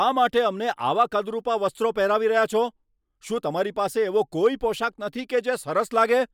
શા માટે અમને આવાં કદરૂપાં વસ્ત્રો પહેરાવી રહ્યા છો? શું તમારી પાસે એવો કોઈ પોશાક નથી કે જે સરસ લાગે?